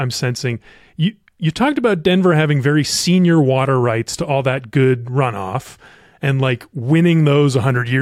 I'm sensing. You you talked about Denver having very senior water rights to all that good runoff and like winning those 100 years